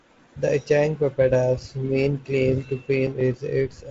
The Ichang papeda's main claim to fame is its